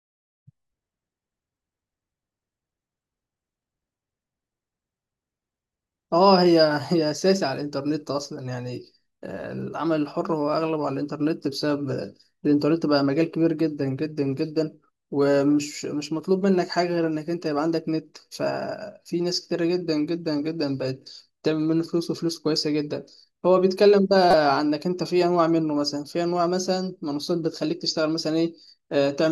اه هي هي اساسي على الانترنت اصلا يعني آه، العمل الحر هو اغلبه على الانترنت بسبب آه، الانترنت بقى مجال كبير جدا جدا جدا ومش مش مطلوب منك حاجه غير انك انت يبقى عندك نت ففي ناس كتير جدا جدا جدا بقت تعمل منه فلوس وفلوس كويسه جدا هو بيتكلم بقى عن انك انت في انواع منه مثلا في انواع مثلا منصات بتخليك تشتغل مثلا ايه آه، تعمل